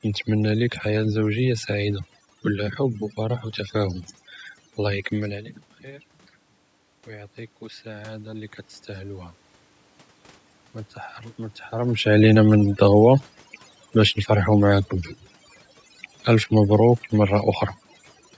נתמנא ליכ חייאה זוגיה סעידה כולחה חוב ופרח ותפאהם, אללה יכמל עליכ בכיר וי עביכום אלסעאדה אללי קאתסתאהלוה, מא תחרמש עלינא מן אלדגווא באש نفرחאו מעאכום, אלף מברוּכ מרה אוחרה.